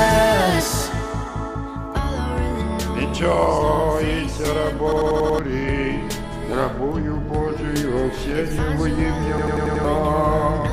Речайся, работаю рей, рабою Божию всеми во ім'я Отця,